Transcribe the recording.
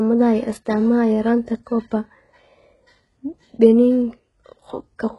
calaamadaha iyo astaamaha yaraanta Copper, benign-ka